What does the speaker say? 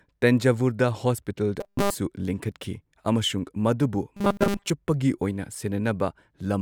ꯇꯥꯟꯖꯥꯚꯨꯔꯗ hospital ꯑꯃꯁꯨ ꯂꯤꯡꯈꯠꯈꯤ ꯑꯃꯁꯨꯡ ꯃꯗꯨꯕꯨ ꯃꯇꯝ ꯆꯨꯞꯄꯒꯤ ꯑꯣꯏꯅ ꯁꯦꯟꯅꯅꯕ ꯂꯝ